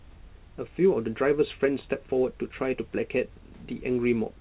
A few of the driver's friends stepped forward to try to placate the angry mob